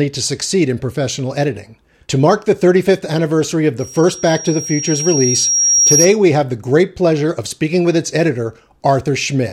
need to succeed in professional editing. To mark the 35th anniversary of the first Back to the Future's release, today we have the great pleasure of speaking with its editor, Arthur Schmidt.